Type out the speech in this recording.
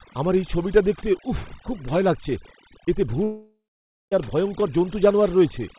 আমার এই ছবিটা দেখতে উফ্ফ খুব ভয় লাগছে। এতে আর ভয়ংকর জন্তু জানোয়ার রয়েছে।